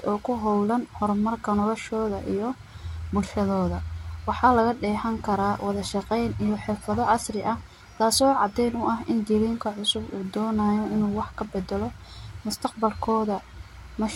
oo ku hawlan horumarka noloshooda iyo bulshadooda. Waxaa laga dheehan karaa wada shaqayn iyo xirfado casri ah, taas oo caddeyn u ah in jiilka cusub uu doonayo inuu wax ka beddelo mustaqbalkooda.